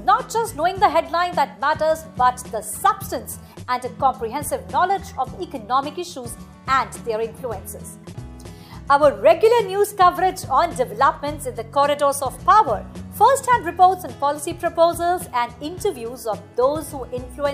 not just knowing the headline that matters, but the substance and a comprehensive knowledge of economic issues and their influences. Our regular news coverage on developments in the corridors of power, first hand reports on policy proposals, and interviews of those who influence